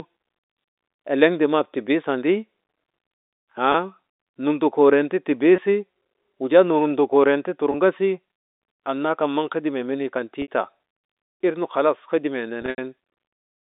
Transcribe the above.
eleŋde map tibiisandi haa nundukuure ti tibiisi wujaa nundukuure ti turŋasi, annaa kan maŋ hedimee menii kan tiitan irnu halas hedimee ne neenu